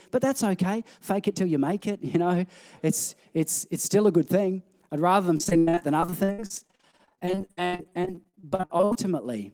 But that's okay. Fake it till you make it, you know. It's, it's, it's still a good thing. I'd rather them sing that than other things. And, and, and, but ultimately,